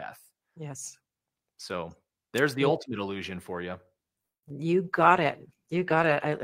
death. Yes. So there's the ultimate illusion for you. You got it. You got it. I, I,